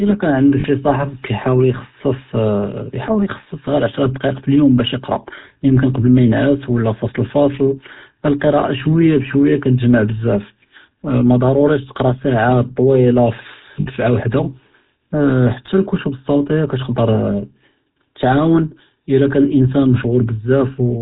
אִלָּא כָּאן עַנְדְּכּ שִׁי צַ'חְבּ כֵּיַחַאוּל יְחַסֵּص יְחַאוּל יְחַסֵּص גִּ'ר עַשַר דִּקַאיְּק פִּי אֶלְיוֹם בַּאש יְקְּרָא יְמְכֶּן קְבֵּל מַא יִנְעַס וְלָא פִי וְסְט אֶלְפַאסְל אֶלְקִרְאַא שְׁוַיַא בְּשׁוַיַא כִּתְגַ'מַּע בְּזַאף מַדְרוּרִיש יִקְרָא שָׁעָה טְוִילָה פַּף דַּפַּעַה וַחְדָה חַתָּא אֶלְכֻּתּוּב אֶלְסּוּטִּיַּה כְּתַקְּדַּר תְּעַוֵּן אִלָּא כָּאן אֶלְאִנְסָאן מְשְׁغּוּל בְּזַאף